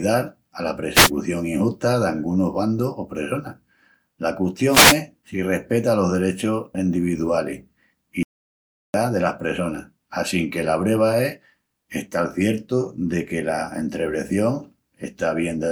dal ala pressecución injusta d'angunus bandus o pressonas. La custión es si respeta los derechus endividualis i delas pressonas. Assinque la breva es estal ciertus de que la entrevención está bien